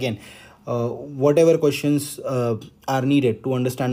again uh, whatever questions uh, are needed to understand